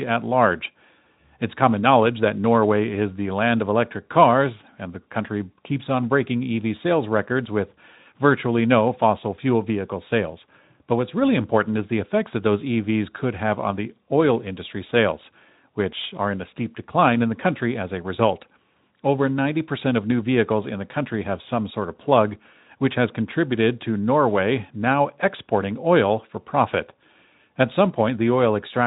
at large. It's common knowledge that Norway is the land of electric cars, and the country keeps on breaking EV sales records with virtually no fossil fuel vehicle sales. But what's really important is the effects that those EVs could have on the oil industry sales, which are in a steep decline in the country as a result. Over 90% of new vehicles in the country have some sort of plug, which has contributed to Norway now exporting oil for profit. At some point, the oil extraction